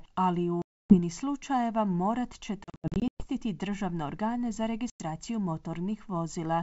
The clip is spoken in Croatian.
ali u većini slučajeva morat ćete obavijestiti državne organe za registraciju motornih vozila,